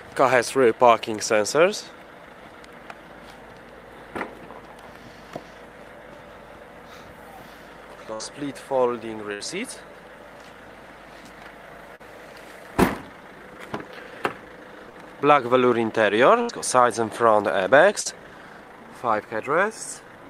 car has rear parking sensors, got split folding rear seat, black velour interior, it's got sides and front airbags, 5 headrests,